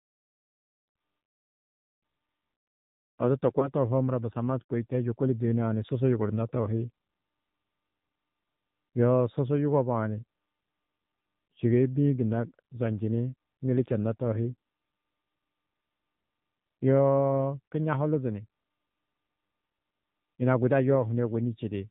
Odu to koo tohoo muro busamma kôi to yôkoli duyinã ni susu yuguruunnó tohi. Yoo susu yugobã ni šîgei bî-ĩ gunna zonjini, ŋili čennó tohi, yoo kiñahulu du ni yina guda yohu ni ôwonni čidi.